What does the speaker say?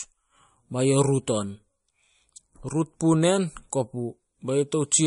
bai youh ruut on. Rut pu nen kopu, bai youh tou tsia